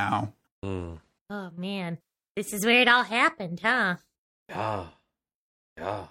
now. Mm. Oh man, this is where it all happened, huh? Yeah, yeah.